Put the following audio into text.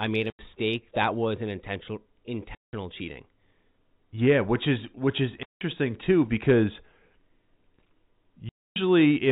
I made a mistake. That was an intentional intentional cheating. Yeah, which is which is interesting too because usually if